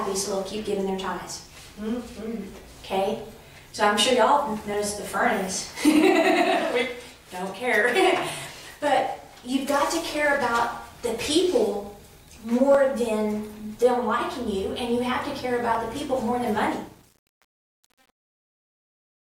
so they'll keep giving their tithes. Mm-hmm. Okay? So I'm sure y'all noticed the furnace. we don't care. but you've got to care about the people more than them liking you, and you have to care about the people more than money. You know what I mean? And if a